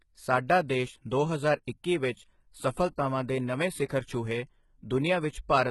ਸਾਡਾ ਦੇਸ਼ ਦੋ ਹਜ਼ਾਰ ਇੱਕੀ ਵਿੱਚ ਸਫਲਤਾਵਾਂ ਦੇ ਨਵੇਂ ਸਿਖ਼ਰ ਛੂਹੇ, ਦੁਨੀਆ ਵਿੱਚ ਭਾਰਤ